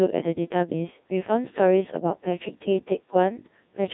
look at the database we found stories about Patrick Tay Teck Guan Patrick